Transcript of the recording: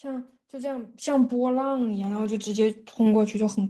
像就这样像波浪一样，然后就直接冲过去，就很